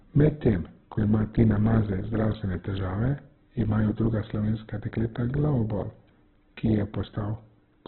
Medtem ko ima Tina Maze zdravstvene težave, imajo druga slovenska dekleta glavobol, ki je postal